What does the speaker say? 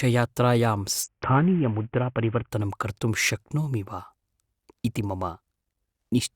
देशयात्रायां स्थानीयमुद्रापरिवर्तनं कर्तुं शक्नोमि वा इति मम